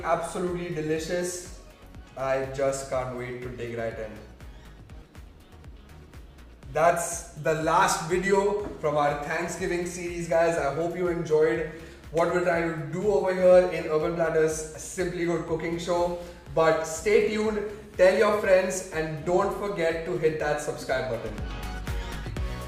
absolutely delicious. I just can't wait to dig right in. That's the last video from our Thanksgiving series guys. I hope you enjoyed what we're trying to do over here in Urban Platter's Simply Good Cooking Show. But stay tuned, tell your friends and don't forget to hit that subscribe button.